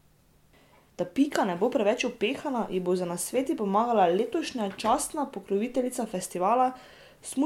Da Pika ne bo preveč upehana, ji bo z nasveti pomagala letošnja častna pokroviteljica festivala,